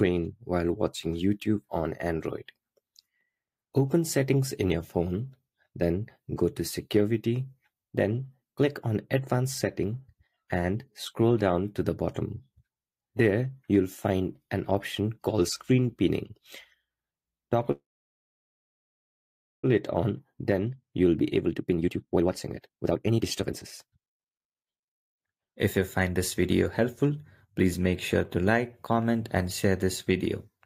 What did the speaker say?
screen while watching YouTube on Android. Open settings in your phone, then go to security, then click on advanced setting and scroll down to the bottom. There you'll find an option called screen pinning. Toggle it on, then you'll be able to pin YouTube while watching it without any disturbances. If you find this video helpful, Please make sure to like, comment and share this video.